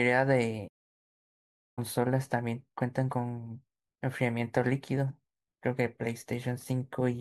mayoría de, consolas también cuentan con enfriamiento líquido. Creo que PlayStation 5